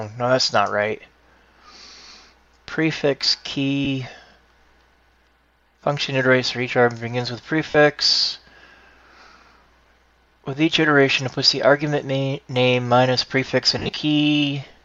no, that's not right. Prefix key. Function iterates for each argument begins with prefix. With each iteration, it puts the argument name minus prefix in a key.